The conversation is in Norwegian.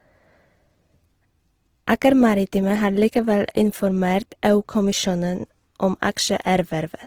Aker Maritime har likevel informert EU-kommisjonen om aksjeervervet.